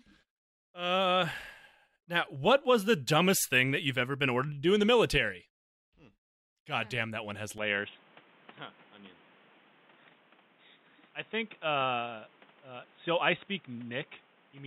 Uh, now, what was the dumbest thing that you've ever been ordered to do in the military? Hmm. God damn, that one has layers. Huh, onions. I think. Uh, uh, so I speak Nick. He